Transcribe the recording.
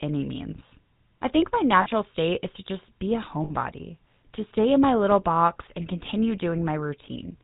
any means. I think my natural state is to just be a homebody, to stay in my little box and continue doing my routine.